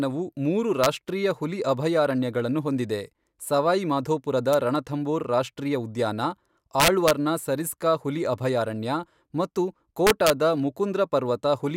ಮೂರು ರಾಷ್ಟ್ರೀಯ ಹುಲಿ ಅಭಯಾರಣ್ಯಗಳನ್ನು ಹೊಂದಿದೆ, ಸವಾಯಿ ಮಾಧೋಪುರದ ರಣಥಂಬೋರ್ ರಾಷ್ಟ್ರೀಯ ಉದ್ಯಾನ, ಆಳ್ವಾರ್ನ ಸರಿಸ್ಕಾ ಹುಲಿ ಅಭಯಾರಣ್ಯ ಮತ್ತು ಕೋಟಾದ ಮುಕುಂದ್ರ ಪರ್ವತ ಹುಲಿ